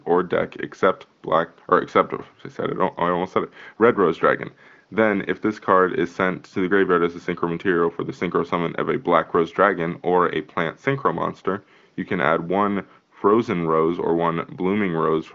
or deck, except black or except oh, I said it. Oh, I almost said it. Red Rose Dragon. Then, if this card is sent to the graveyard as a synchro material for the synchro summon of a black rose dragon or a plant synchro monster, you can add one frozen rose or one blooming rose from